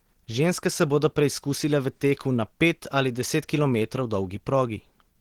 Ženske se bodo preizkusile v teku na pet ali deset kilometrov dolgi progi.